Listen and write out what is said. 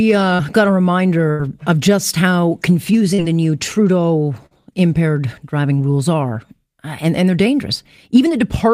we uh, got a reminder of just how confusing the new Trudeau impaired driving rules are, uh, and and they're dangerous. Even the